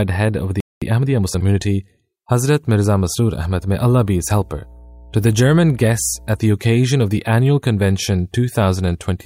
head of the Ahmadiyya Muslim community, Hazrat Mirza Masroor Ahmad, may Allah be his helper, to the German guests at the occasion of the annual convention 2023,